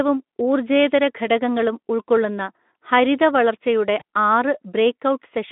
ഊര്ജേ്ജതര ഘടകങ്ങളും ഉള്‍ക്കൊള്ളുന്ന ഹരിത വളര്‍ച്ചയുടെ ആറ് ബ്രേക്ക്ഔട്ട്